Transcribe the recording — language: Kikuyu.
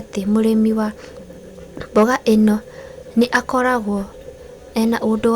atĩ, mũrĩmi wa mboga ĩno nĩakoragwo ena ũndũ